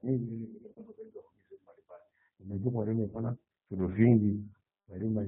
Nihileghire vindu vangu vengi wakuvise mbalimbali, nimwacho mwarive vona findo fingi kwairimaii